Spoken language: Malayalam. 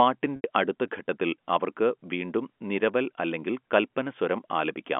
പാട്ടിന്റെ അടുത്ത ഘട്ടത്തിൽ അവർക്ക് വീണ്ടും നിരവൽ അല്ലെങ്കിൽ കൽപ്പനസ്വരം ആലപിക്കാം.